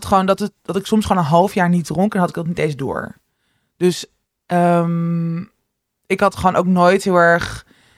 gewoon dat, het, dat ik soms gewoon een half jaar niet dronk en had ik dat niet eens door. Dus ehm, ik had gewoon ook nooit heel erg.